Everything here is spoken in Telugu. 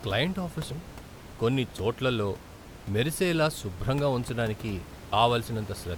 క్లయింట్ ఆఫీసులో కొన్ని చోట్లలో మెరిసేలా శుభ్రంగా ఉంచడానికి కావలసినంత శ్రద్ధ